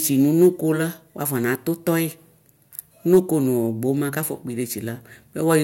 nʋ ʋnoko la wafɔ natʋtoyi ʋno o nʋ gboma kafɔ kpidetsi la mɛ wayɔ